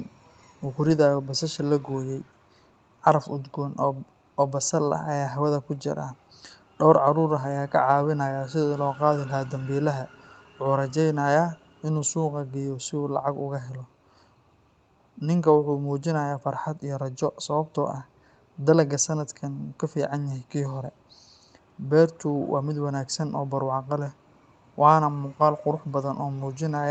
oo uu ku ridayo basasha la gooyey. Caraf udgoon oo basal ah ayaa hawada ku jira. Dhowr carruur ah ayaa ka caawinaya sidii loo qaadi lahaa dambiilaha. Wuxuu rajeynayaa inuu suuqa geeyo si uu lacag uga helo. Ninku wuxuu muujinayaa farxad iyo rajo, sababtoo ah dalagga sanadkan wuu ka fiicanyahay kii hore. Beertu waa mid wanaagsan oo barwaaqo leh. Waana muuqaal qurux badan oo muujinaya